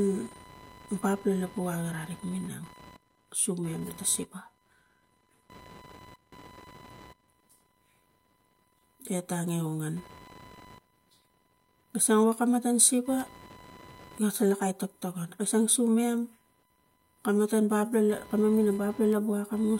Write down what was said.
baplo wek wa arik minang suman kata siva. Etang e ungan koso ga matan siva ngak kolok ai toktok kan kasang sumem kam matan baplo kam memele lo akamus